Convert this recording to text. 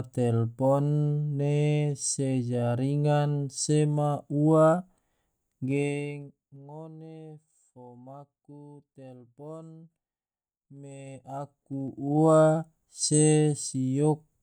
telpon ne se jaringan sema ua ne ngone fo maku telpon me aku ua, se